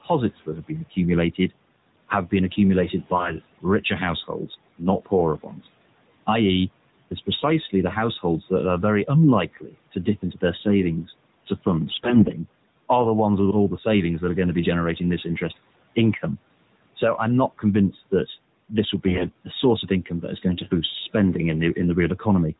deposits that have been accumulated have been accumulated by richer households, not poorer ones, i.e., it's precisely the households that are very unlikely to dip into their savings to fund spending are the ones with all the savings that are going to be generating this interest income. So I'm not convinced that this will be a, a, source of income that is going to boost spending in the in the real economy.